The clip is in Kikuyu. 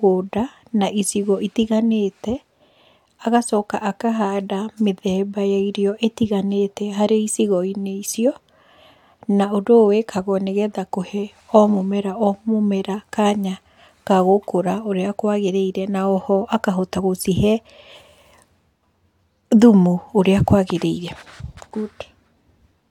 mũgũnda na icigo itiganĩte agacoka akahanda mĩthemba ya irio ĩtiganĩte harĩ icigo-inĩ icio. Na ũndũ ũyũ wĩkagwo nĩ getha kũhe o mũmera omũmera kanya ga gũkũra ũrĩa kwagĩriire na oho aka hota gũcihe thumu ũrĩa kwagĩrĩire. good.